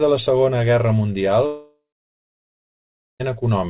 de la Segona Guerra Mundial, econòmic.